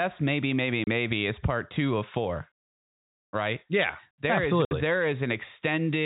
best maybe, maybe, maybe is part two of four right? Yeah. there absolutely. is there is an extended